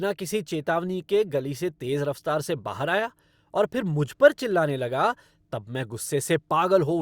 बिना किसी चेतावनी के गली से तेज़ रफ़्तार से बाहर आया और फिर मुझ पर चिल्लाने लगा तब मैं गुस्से से पागल हो